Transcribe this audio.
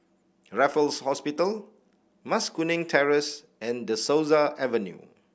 Raffles Hospital Mas Kuning Terrace and De Souza Avenue